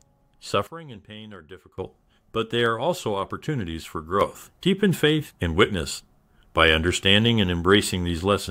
Suffering and pain are difficult, but they are also opportunities for growth. Deepen faith and witness. By understanding and embracing these lessons,